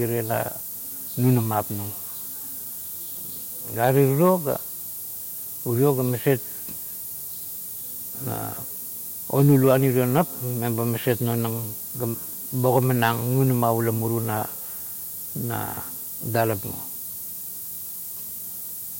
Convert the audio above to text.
kire na nunmap nung. Gare tiro ga, urio ga maset onuluan urio nap me ba maset nonang ga ogamanang nunamap ula muru na dalap nuo.